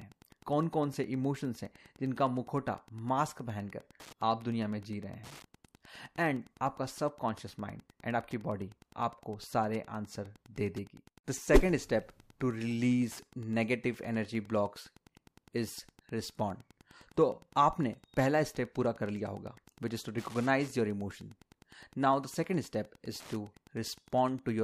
हैं कौन कौन से इमोशंस हैं जिनका मुखोटा मास्क पहनकर आप दुनिया में जी रहे हैं एंड आपका सबकॉन्शियस माइंड एंड आपकी बॉडी आपको सारे आंसर दे देगी the second step to release negative energy blocks is respond तो आपने पहला स्टेप पूरा कर लिया होगा which is to recognize your emotion. Now, the second step is to respond to your